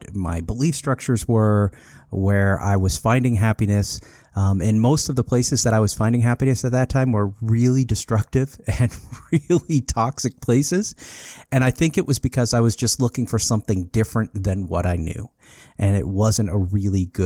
my belief structures were, where I was finding happiness. Um, and most of the places that I was finding happiness at that time were really destructive and really toxic places. And I think it was because I was just looking for something different than what I knew. And it wasn't a really good,